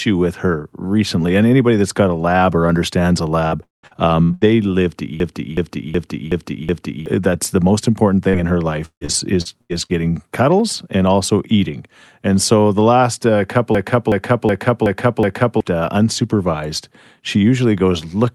with her recently, and anybody that's got a lab or understands a lab, um, they live to eat. that's the most important thing in her life is is is getting cuddles and also eating. And so the last uh, couple left uh, unsupervised, she usually goes looking